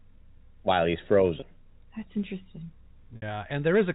while he's frozen. That's interesting. Yeah, and there is a